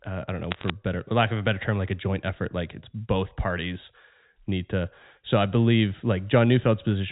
uh, I don't know for better lack of a better term like a joint effort like it's both parties need to so I believe like John Newfeld's position